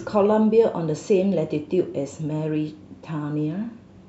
Colombia on the same latitude as Mauritania